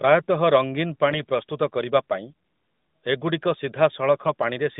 ପ୍ରାୟତଃ ରଙ୍ଗୀନ ପାଣି ପ୍ରସ୍ତୁତ କରିବା ପାଇଁ ଏଗୁଡ଼ିକ ସିଧାସଳଖ ପାଣିରେ